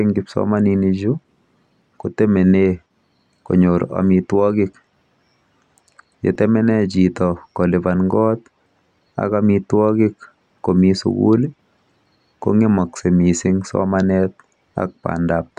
eng kipsomaninichu kotemene konyor amitwogik. Yetemene chito kolipan kot ak amitwogik komi sukul kong'eme mising somanet ak bandabtai.